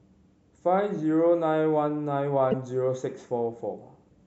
five zero nine one nine one zero six four four